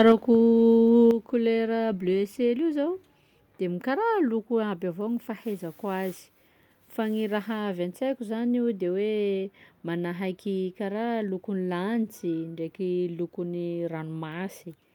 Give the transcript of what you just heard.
fahafantarako kolera bleu ciel io zao de m- karaha loko aby avao gny fahaizako azy fa gny raha avy an-tsaiko zany io de hoe manahaky karaha lokon'ny lanitsy ndraiky lokon'ny ranomasy.